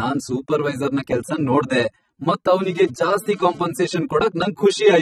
ನಾನ್ ಸೂಪರ್ವೈಸರ್ನ ಕೆಲ್ಸನ್ ನೋಡ್ದೆ ಮತ್ ಅವ್ನಿಗೆ ಜಾಸ್ತಿ ಕಾಂಪೆನ್ಸೇಷನ್ ಕೊಡಕ್ ನಂಗ್ ಖುಷಿ